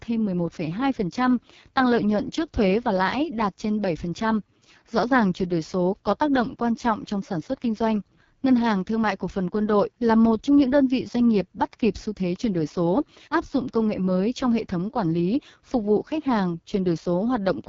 thêm 11,2%, tăng lợi nhuận trước thuế và lãi đạt trên 7%. Rõ ràng chuyển đổi số có tác động quan trọng trong sản xuất kinh doanh – Ngân hàng Thương mại Cổ phần Quân đội là một trong những đơn vị doanh nghiệp bắt kịp xu thế chuyển đổi số, áp dụng công nghệ mới trong hệ thống quản lý, phục vụ khách hàng, chuyển đổi số hoạt động